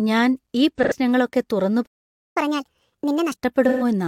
ഞാൻ ഈ പ്രശ്നങ്ങൾ ഒക്കെ തുറന്നു പറഞ്ഞാൽ നിന്നെ നഷ്ടപ്പെടുമോ എന്നാ.